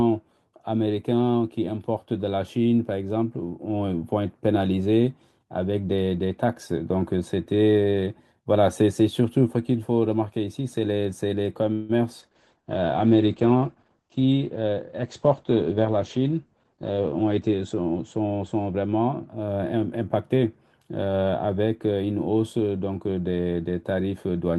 américains qui importent de la Chine, par exemple, ont- vont être pénalisés avec des, des taxes. Donc c'était, voilà, c'est c'est surtout, ce qu'il faut remarquer ici, c'est les, c'est les commerces euh, américains qui euh, exportent vers la Chine euh, ont été, sont, sont, sont vraiment euh, im- impactés euh, avec euh, une hausse euh, donc, euh, des, des tarifs